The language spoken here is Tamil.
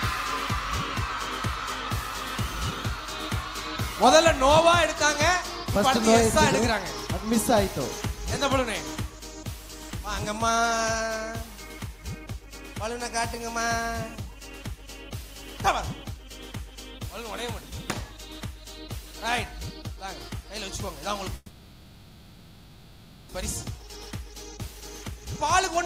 ಮೊದಲ ನೋವಾ வாங்கம்மா பழுனை காட்டுங்கம்மா உடைய முடியும் ரைட் கையில் வச்சுக்கோங்க இதான் உங்களுக்கு பரிசு பாலுக்கு